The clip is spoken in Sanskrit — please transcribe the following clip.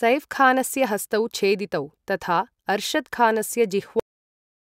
सैफ् खानस्य हस्तौ छेदितौ, तथा अर्शद् खानस्य जिह्वा